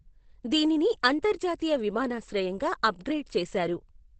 దీనిని అంతర్జాతీయ విమానాశ్రయంగా అప్గ్రేడ్ చేశారు.